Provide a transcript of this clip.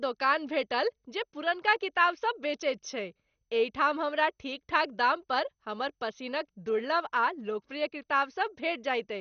दोकान भेटल जे पुरनका किताब सब बेचै छै, एहिठाम हमरा ठीकठाक दाम पर हमर पसिनक दुर्लभ आ लोकप्रिय किताब सब भेटि जाइत